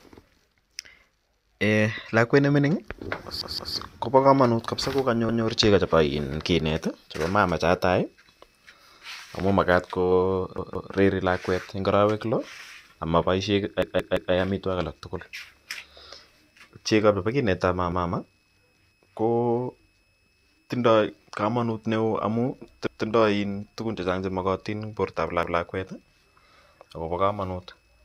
Eeh lakwet neming'in kobokomonut ko konyor chekab kinet chebo mama chetai amun makaat koreri lakwet en arawek loo amaboishe amitwokik alak tukul, chekab bo kinetab mama ko tindoi komonut neoo amun tindoi tukuk chechang chemokotin en bortab lakwet chebo komonut ak ko makat kecher